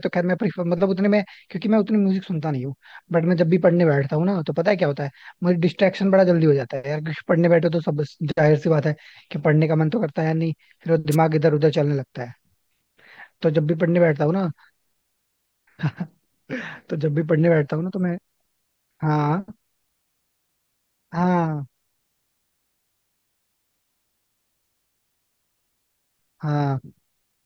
तो खैर मैं प्रीफर मतलब उतने में क्योंकि मैं उतनी म्यूजिक सुनता नहीं हूँ बट मैं जब भी पढ़ने बैठता हूँ ना तो पता है क्या होता है मुझे डिस्ट्रैक्शन बड़ा जल्दी हो जाता है यार क्योंकि पढ़ने बैठो तो सब जाहिर सी बात है कि पढ़ने का मन तो करता है नहीं फिर वो दिमाग इधर उधर चलने लगता है तो जब भी पढ़ने बैठता हूँ ना तो जब भी पढ़ने बैठता हूँ ना तो मैं हाँ हाँ हाँ